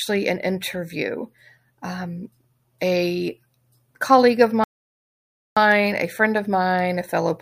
actually an interview. Um, a colleague of mine, a friend of mine, a fellow